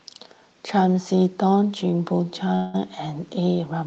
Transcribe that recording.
Chiam See Tong Jit Koon Ch'ng and A